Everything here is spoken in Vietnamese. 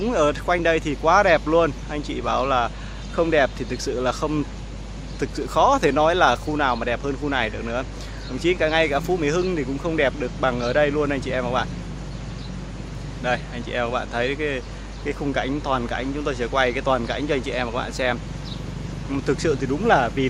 ở quanh đây thì quá đẹp luôn anh chị bảo là không đẹp thì thực sự là không thực sự khó thể nói là khu nào mà đẹp hơn khu này được nữa thậm chí cả ngay cả Phú Mỹ Hưng thì cũng không đẹp được bằng ở đây luôn anh chị em các bạn đây anh chị em các bạn thấy cái cái khung cảnh toàn cảnh chúng tôi sẽ quay cái toàn cảnh cho anh chị em và các bạn xem thực sự thì đúng là vì